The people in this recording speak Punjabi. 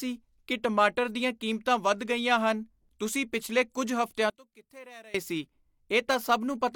ਸੀ ਕਿ ਟਮਾਟਰ ਦੀਆਂ ਕੀਮਤਾਂ ਵੱਧ ਗਈਆਂ ਹਨ? ਤੁਸੀਂ ਪਿਛਲੇ ਕੁੱਝ ਹਫ਼ਤਿਆਂ ਤੋਂ ਕਿੱਥੇ ਰਹਿ ਰਹੇ ਸੀ, ਇਹ ਤਾਂ ਸਭ ਨੂੰ ਪਤਾ